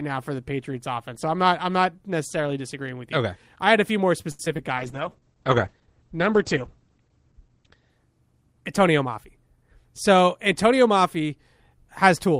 now for the Patriots offense. So I'm not I'm not necessarily disagreeing with you. Okay. I had a few more specific guys though. Okay. Number 2. Atonio Mafi. So Atonio Mafi has tools.